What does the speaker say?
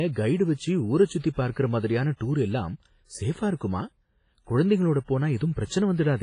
Guide வச்சு ஊரச்சுத்தி பார்க்கற மாதிரியான டூர் எல்லாம் சேஃபா இருக்குமா, குழந்தைங்களோட போனா ஏதும் பிரச்சனை வந்துடாதே?